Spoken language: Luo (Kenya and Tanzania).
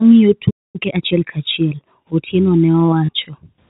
wangiyo tuke achiel ka achiel, Otienone owacho